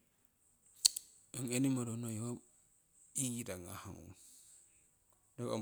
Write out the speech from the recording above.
ong animoro noi ho iirangah ngung, roki